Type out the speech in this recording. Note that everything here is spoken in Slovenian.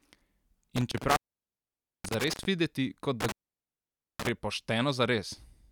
videti, kot gre pošteno zares!